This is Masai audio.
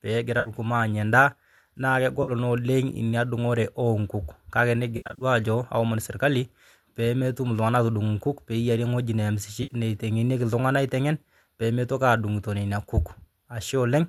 peegira lkumok agira aanya indaa, naa kegol naa oleng inia ndung'ore oonkuk kake negira duo aajo aaomon sirkali peemetum ltungana aatudung' inkuk, peeyari weji neansishe neitengenieki ltungana aitengen pemeitoki aadung'tonena nkuk, ashe oleng